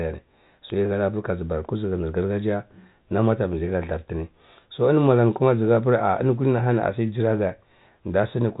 ni. So yi halar kazi bara kuzugu gargajiya fiya nam atah mizi ka ndartini. So eni mwala ni kuma zhapir ah eni kulini hani aseh jiraga, nda sani kuti